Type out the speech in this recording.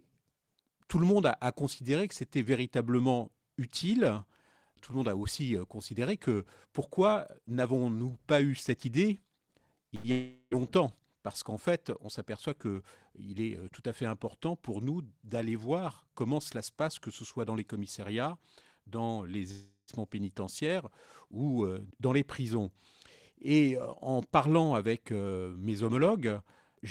tout le monde a considéré que c'était véritablement utile tout le monde a aussi considéré que pourquoi n'avons-nous pas eu cette idée il y longtemps. Parce qu'en fait, on s'aperçoit qu'il euh, est euh, tout à fait important pour nous d'aller voir comment cela se passe, que ce soit dans les commissariats, dans les établissements pénitentiaires ou dans les prisons. Et en parlant avec mes homologues, j'ai